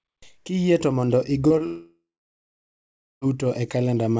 Kiyie to mondo igol duto e kalenda